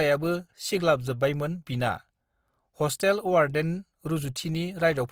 खावलायाबो सिग् लाब जोब् बायमोन बिना हष् टेल अवार्डेन रूजुथिनि